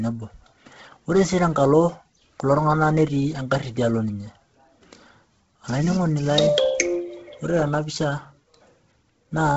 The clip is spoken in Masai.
tenebo. Ore tenkalo kulo tungana netii eng'arri dialo ninye. Olinining'oni lai ore tenapisha